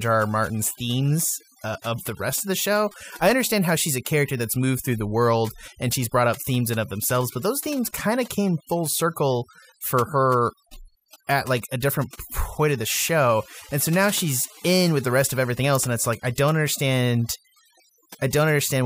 R. R. Martin's themes uh, of the rest of the show. I understand how she's a character that's moved through the world and she's brought up themes in of themselves, but those themes kind of came full circle for her at like a different point of the show. And so now she's in with the rest of everything else and it's like I don't understand I don't understand